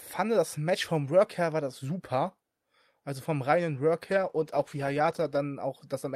fand das Match vom Work her war das super. Also vom reinen Work her und auch wie Hayata dann auch das am